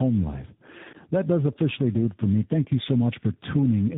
Home Life. That does officially do it for me. Thank you so much for tuning